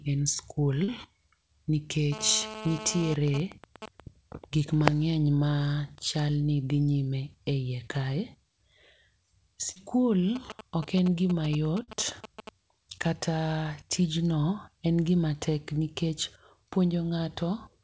en skul. Nikech nitiere gik mang'eny ma chalni dhi nyime eiye kae. Skul ok en gima yot kata tijno en gima tek nikech puonjo ng'ato